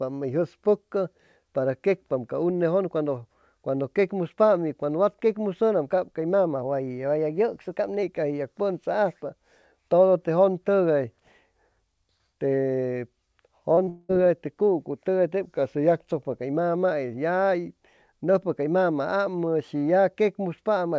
hʉy jʉspʉcʉ para queqpam ca une jʉn cuando queqmuspaam y cuando wat queqmusʉnam cap cay mama wat yac yʉczʉ cap ney caji hʉy yac pʉnzaajpa todo te jʉntʉgay te jʉntʉgay de cucutʉgay tep casa hʉy yactzʉcpa tey mamais nʉcspa cay mama ʉy amʉ shi ya queqmucpaam